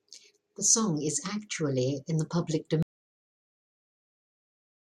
The song is actually in the public domain